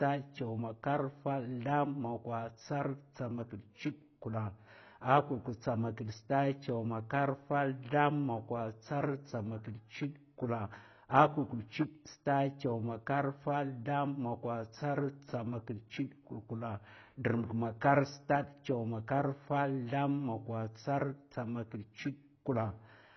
stad, chaw, makar, fad, zlam, mokwa, tsarrd, tsamakid, chudè, kulla. A kulkul tsamakid. stad, chaw, makar, fad, zlam, mokwa, tsarrd, tsamakid, chudè, kulla. A kulkul chudè. stad, chaw, makar, fad, zlam, mokwa, tsarrd, tsamakid, chudè, kulla. kulkula. dr'mak makar. stad, chaw, makar, fad, zlam, mokwa, tsarrd, tsamakid, chudè, kulla.